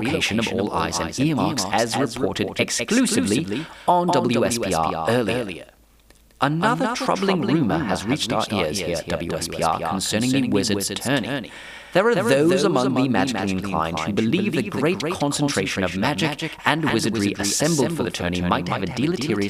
relocation of all eyes and earmarks as reported exclusively on WSPR earlier. Another troubling rumour has reached our ears here at WSPR concerning the Wizard's tourney. There are those among the magically inclined who believe the great concentration of magic and wizardry assembled for the tourney might have a deleterious